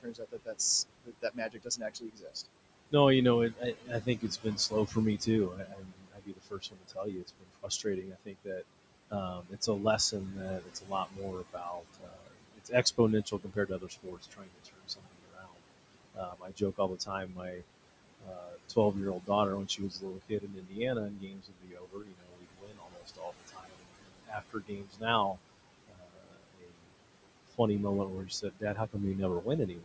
turns out that that's, that, that magic doesn't actually exist. No, you know, it, I, I think it's been slow for me too. I, I, mean, I'd be the first one to tell you it's been frustrating. I think that um, it's a lesson that it's a lot more about uh, it's exponential compared to other sports trying to turn something around. Um, I joke all the time. My 12 uh, year old daughter when she was a little kid in Indiana and games would be over. You know, we'd win almost all the time. And, and after games now, uh, a funny moment where she said, Dad, how come you never win anymore?